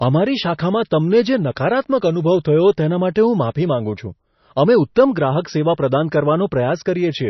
અમારી શાખામાં તમને જે નકારાત્મક અનુભવ થયો તેના માટે હું માફી માંગું છું. અમે ઉત્તમ ગ્રાહક સેવા પ્રદાન કરવાનો પ્રયાસ કરીએ છીએ.